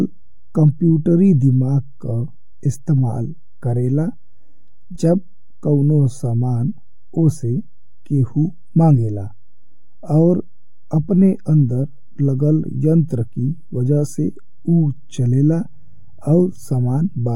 कंम्प्यूटरी दिमाग का इस्तेमाल करेला जब कउनो सामान ओसे केहू मांगे ला और अपने अंदर लागल यंत्र के वजह से ऊ चले ला और सामान